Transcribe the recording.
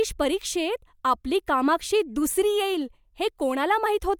परीक्षेत आपली कामाक्षी दुसरी येईल हे कोणाला माहीत